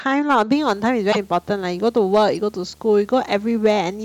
time lah being on time is very important like you go to work you go to school you go everywhere